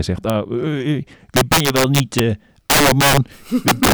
zegt: oh, Wie ben je wel niet? ouwe man, denk